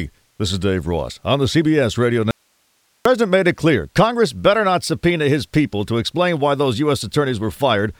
This is Dave Ross on the CBS Radio president made it clear Congress better not subpoena his people to explain why those U.S. attorneys were fired,